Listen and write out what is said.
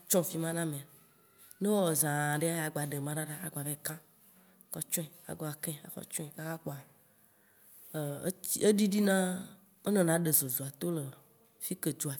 tsɔ̃ fima na mea, ne wɔ zã ɖea, ya gba ɖe ema ɖa ɖa agba va yi kã, xɔ tsɔe, agba kĩ axɔ tsɔ̃e kaka kpoa, eɖiɖina, enɔna ɖe zozoa to le fike dzoa